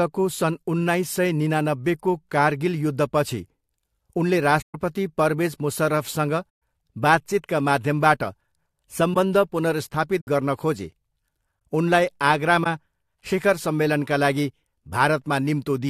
सन् उन्नाइस सय निनानब्बेको कारगिल युद्धपछि उनले राष्ट्रपति परवेज मुसर्रफसँग बातचितका माध्यमबाट सम्बन्ध पुनर्स्थापित गर्न खोजे, उनलाई आगरामा शिखर सम्मेलनका लागि भारतमा निम्तो